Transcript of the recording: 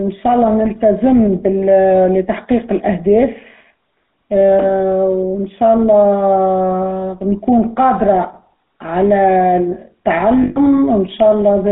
شاء الله نلتزم لتحقيق الأهداف اااا وإن شاء الله بنكون قادرة على التعلم وإن شاء الله